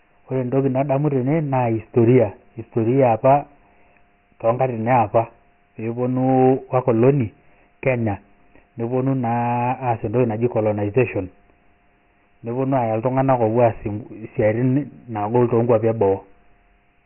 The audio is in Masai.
Ore entoki nadamu tene naa historia toonkatitin enapa peeponu wakoloni Kenya . Nepuonu naa aas entoki naji colonization. Nepuonu aya iltunganak opuo aas isiatin nagol toonkwapi eboo .